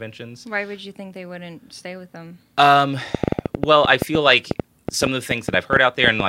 conventions. Why would you think they wouldn't stay with them? Um, well, I feel like some of the things that I've heard out there, and like